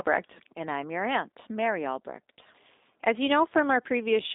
Albrecht. And I'm your aunt, Mary Albrecht. As you know from our previous